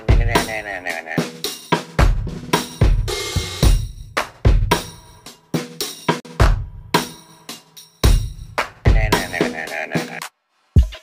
na na na na.